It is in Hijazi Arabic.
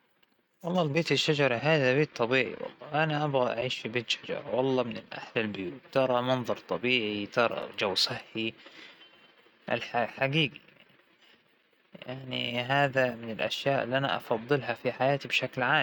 أعتقد أنى راح اختاربيت الشجرة لماهو لأنه أنا بحب مبدأ الثبات، ال الأصل فى ال- فى الوجود البيت هو الثبات، مو قصة